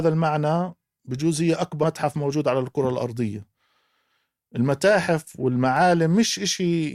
المعنى بجوز هي اكبر متحف موجود على الكره الارضيه المتاحف والمعالم مش إشي